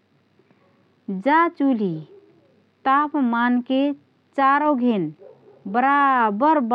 । जा चुल्ही तापमानके चारौघेन बराबर